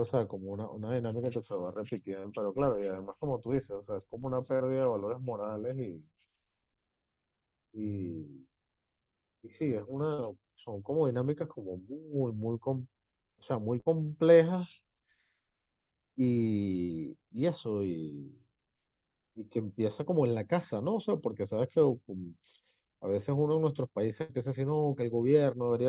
o sea, como una, una dinámica que se va repitiendo, pero claro, y además como tú dices, o sea, es como una pérdida de valores morales y, y, y sí, es una, son como dinámicas como muy, muy, com- o sea, muy complejas y, y eso, y, y que empieza como en la casa, ¿no? O sea, porque sabes que um, a veces uno en nuestros países empieza a decir, no, que el gobierno debería